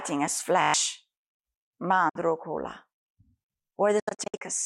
as flesh. Mandrokula. Where does that take us?